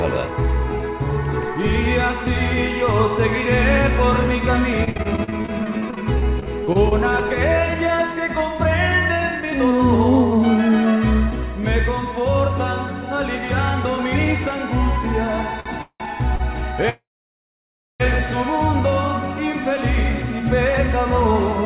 verdad. Y así yo seguiré por mi camino con aquellas que comprenden mi dolor, me confortan aliviando mis angustias en su mundo infeliz y pecador.